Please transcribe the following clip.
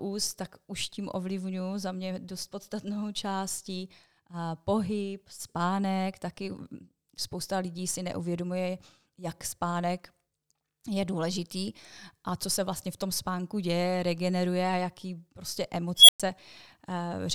úst, tak už tím ovlivňu za mě dost podstatnou částí a pohyb, spánek, taky spousta lidí si neuvědomuje, jak spánek je důležitý a co se vlastně v tom spánku děje, regeneruje a jaký prostě emoce se uh,